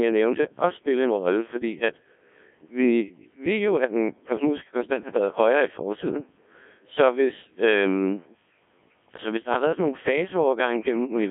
jeg nævnte, også spille en rolle, fordi at vi ved jo, at den kosmiske konstant har været højere i fortiden. Så hvis, øhm, så hvis der har været sådan nogle faseovergange gennem